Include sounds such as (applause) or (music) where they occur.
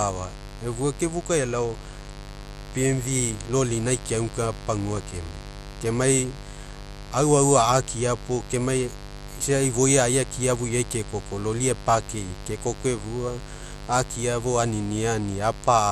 afa, efua gou kaialao (unintelligible) lolinai keaguka pagua kemai kemai aua- aua a'akia puo kemai isa ifoi aiki'i afuiai kekoko, loli epakei kekoko efua a'akia fou aniniani, apa'au,